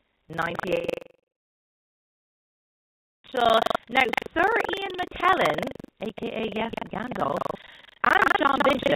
98 Rachael. Now, Sir Ian McKellen, aka Yes Gandalf, and John Bishop